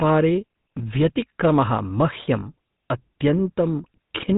व्यापारे व्यतिक्रमः मह्यं अत्यन्तं